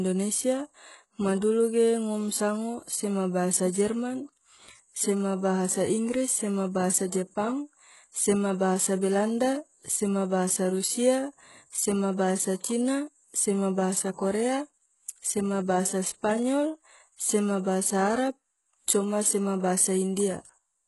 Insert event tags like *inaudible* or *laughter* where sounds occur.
indonesia ma dulu ge ngom sango sema bahasa jerman, sema bahasa inggris, sema bahasa jepang, sema bahasa balanda, sema bahasa rusia, sema bahasa cina, sema bahasa korea, sema bahasa spanyol, sema bahasa arab, coma sema bahasa india. *noise*